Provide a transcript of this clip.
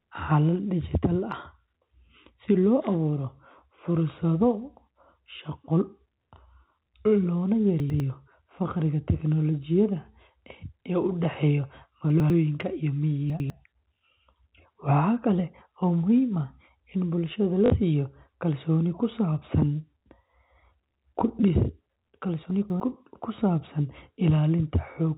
xalal dijitaal ah, si loo abuuro fursado shaqo loona yareeyo farqiga tiknoolajiyada ee u dhexeeya magaalooyinka iyo miyiga. Waxa kale oo muhiim ah in bulshada la siiyo kalsooni ku dhisan ilaalinta